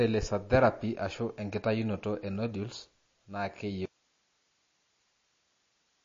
Laser therapy ashu enkitayunoto e nodules na keyieuni